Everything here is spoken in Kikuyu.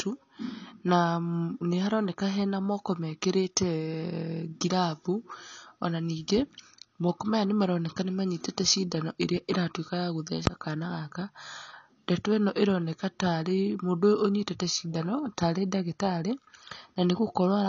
na nĩ haroneka hena moko mekĩrĩte ngirabu, ona ningĩ, moko maya nĩ maroneka nĩ manyitĩte cindano ĩrĩa ĩratuĩka ya gũtheca kana gaka, ndeto ĩno ĩroneka tarĩ mũndũ ũyũ ũnyitĩte cindano tarĩ ndagĩtarĩ, na nĩ gũkorwo